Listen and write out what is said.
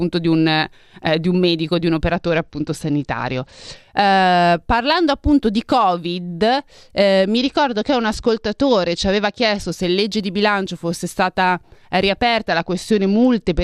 appunto di un, eh, di un, medico, di un operatore appunto sanitario. Eh, parlando appunto di Covid, eh, mi ricordo che un ascoltatore ci aveva chiesto se legge di bilancio fosse stata eh, riaperta la questione multe per